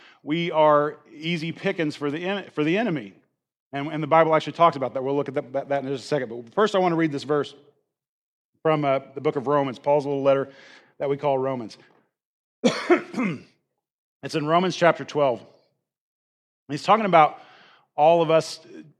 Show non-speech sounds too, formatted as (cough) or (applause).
we are easy pickings for the, for the enemy. And, and the Bible actually talks about that. We'll look at that, that, that in just a second. But first, I want to read this verse from uh, the book of Romans, Paul's little letter that we call Romans. (coughs) it's in Romans chapter 12. He's talking about all of us